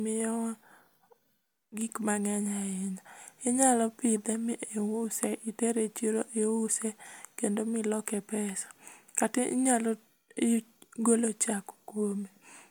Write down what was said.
miyowa gik mang'eny ahinya. Inyalo pidhe miuse, itere e chiro iuse, kendo miloke pesa. Kata inyalo golo chak kuome.